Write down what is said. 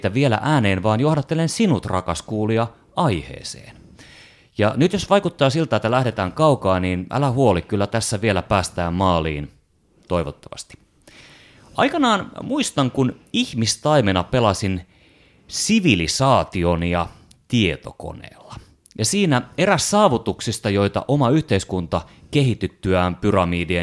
vielä ääneen, vaan johdattelen sinut, rakas kuulija, aiheeseen. Ja nyt jos vaikuttaa siltä, että lähdetään kaukaa, niin älä huoli, kyllä tässä vielä päästään maaliin, toivottavasti. Aikanaan muistan, kun ihmistaimena pelasin sivilisaation ja tietokoneella. Ja siinä eräs saavutuksista, joita oma yhteiskunta kehityttyään pyramidien